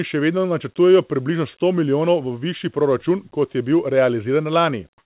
še vedno načrtujejo približno sto milijonov višji proračun, kot je bil realiziran lani.